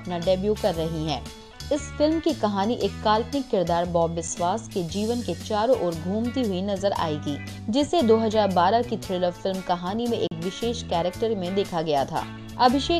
अपना डेब्यू कर रही हैं। इस फिल्म की कहानी एक काल्पनिक किरदार बॉब बिस्वास के जीवन के चारों ओर घूमती हुई नजर आएगी जिसे 2012 की थ्रिलर फिल्म कहानी में एक विशेष कैरेक्टर में देखा गया था अभिषेक